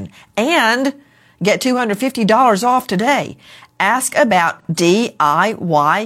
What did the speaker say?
and get $250 off today. Ask about DIY